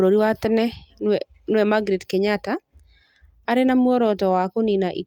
bũrũri wa tene, nĩwe Margaret Kenyatta, arĩ na muoroto wa kũnina